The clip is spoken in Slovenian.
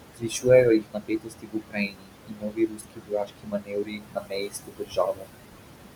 Zvišujejo jih napetosti v Ukrajini in novi ruski vojaški manevri na meji s to državo.